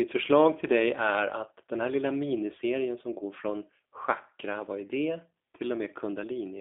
Mitt förslag till dig är att den här lilla miniserien som går från chakra, vad är det, till och med